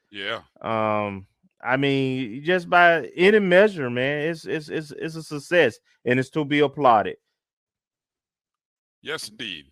Yeah. Um, I mean, just by any measure, man, it's it's it's it's a success and it's to be applauded. Yes, indeed.